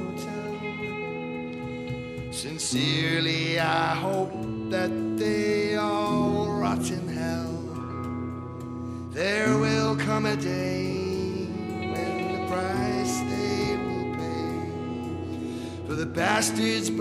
Sincerely, I hope that they all rot in hell. There will come a day when the price they will pay for the bastards